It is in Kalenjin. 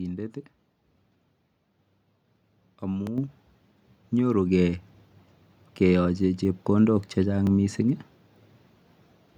amu nyoru ge keyache chepkondok che chang' missing'